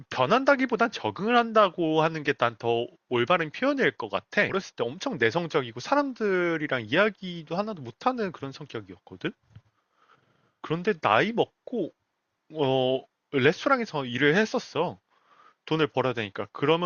변한다기보단 적응을 한다고 하는 게 난 더 올바른 표현일 것 같아. 어렸을 때 엄청 내성적이고 사람들이랑 이야기도 하나도 못하는 그런 성격이었거든. 그런데 나이 먹고 어 레스토랑에서 일을 했었어. 돈을 벌어야 되니까.